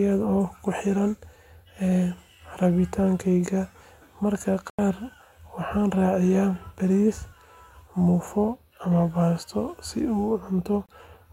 iyadoo ku xiran rabitaankeyga. Mararka qaar waxaan raaciyaa bariis, muufo ama baasto si uu cunto